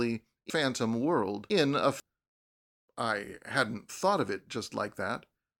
in a phantom world. I hadn't thought of it just like that,